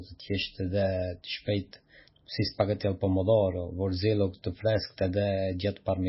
të thjeshtë edhe të shpejtë, si spaghetti me pumdora, borzilok të freskët edhe djathë